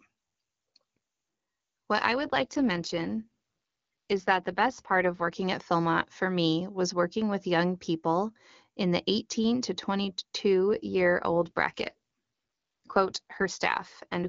What I would like to mention is that the best part of working at Philmont for me was working with young people in the 18 to 22 year old bracket. Quote, her staff, end